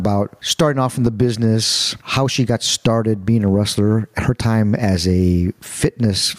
about starting off in the business, how she got started being a wrestler, her time as a fitness